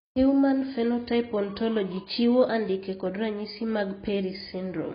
Human Phenotype Ontology chiwo andike kod ranyisi mag Perry syndrome.